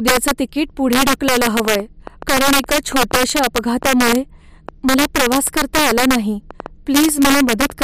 उद्याचं तिकीट पुढे ढकलायला हवंय, कारण एका छोट्याशा अपघातामुळे मला प्रवास करता आला नाही. प्लीज, मला मदत